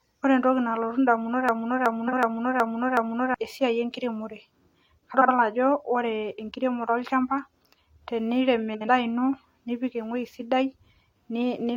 Ore entoki nalotu damunot esiai enkiremore. Ore tenirem olchampa naa, tenirem edaa ino nipik ewueji sidai, nintayu